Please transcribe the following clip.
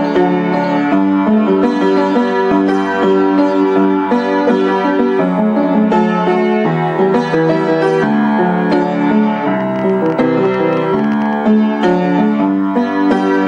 thank you